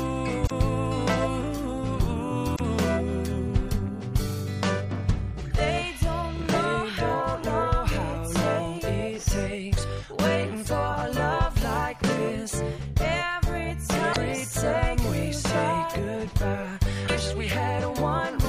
they don't know how long it takes waiting for. one